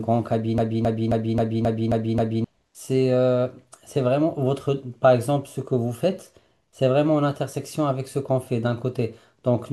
grands cabinets c'est euh, c'est vraiment votre, par exemple, ce que vous faites, c'est vraiment en intersection avec ce qu'on fait d'un côté. Donc,